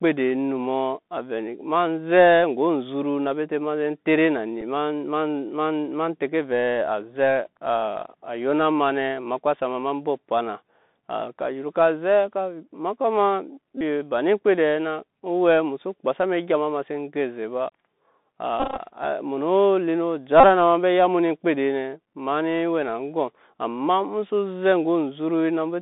kpedeɛ onumɔ a vɛ ne ke ma zɛ eŋge onzuru na bete ma zɛ tere na ni ma tɛke vɛɛ a zɛ a yona ma nɛ makpasa ma ba opana a ka yokpa zɛ a makpa ma embi ba eme kpedeɛ na owɛ mu xso kpasa maega ma seen go eze ba a emu noo li no jara na ma ba ya mu eme kpedeɛ nɛ ma neen we na aŋgɔm amma mu so zɛ eŋge onzurui